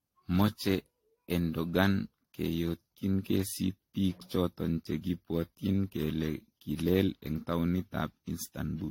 Moche Erdogan keyotinkesit biik choton chekibwotin kele kilel en taonit ab Instanbul.